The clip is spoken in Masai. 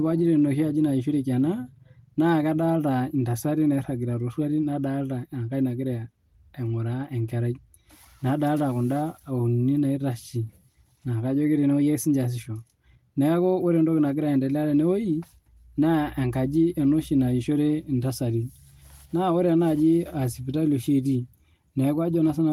pee ajoito enoshi aji nasishoreki ena naa kadolita entasati nairagita too ruatin nadolita enkae nagira aing'uraa enkerai nadolita kuda uni naitashe naa kejo ketene ake sininche esisho neeku ore entoki naagira aendelea tenewueji naa enkaji enoshi naishoru entasati naa ore enaaji naa sipitali oshi etii neeku